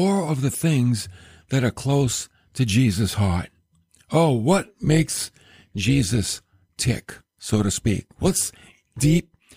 more of the things that are close to Jesus' heart. Oh, what makes Jesus tick, so to speak? What's deep